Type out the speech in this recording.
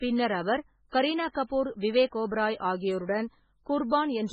பின்னர் அவர் கரீனா கபூர், விவேக் ஓபராய் ஆகியோருடன் குர்பான் என்ற